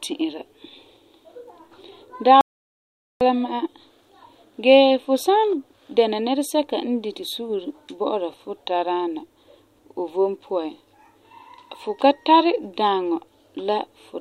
puti'irɛ. bala ma'a, gee fu san dɛna nɛresɛka n diti sugeri bɔ'ɔra fu tadaana fu vom puan, fu ka tari daaŋɔ la fu